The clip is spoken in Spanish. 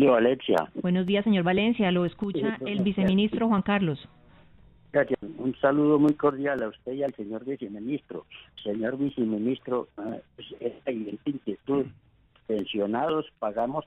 Valencia. Buenos días, señor Valencia. Lo escucha el viceministro Juan Carlos. Un saludo muy cordial a usted y al señor viceministro. Señor viceministro, ah, esta pues, eh, inquietud. Pensionados pagamos